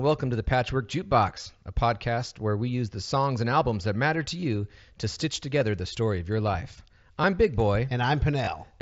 welcome to the Patchwork Jukebox, a podcast where we use the songs and albums that matter to you to stitch together the story of your life. I'm Big Boy, And I'm Pinnell.